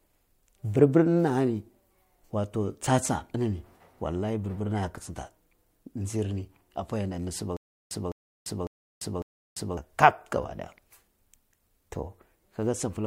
bir-bir ni ahani wato cha cha mi wallahi bir-bir ni ah kichinta jir ni apa yanda tuni sib aka kab ka batagi toh kaga sabul